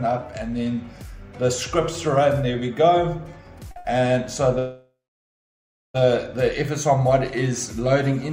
up and then the scripts to run, there we go. And so the, the FSR mod is loading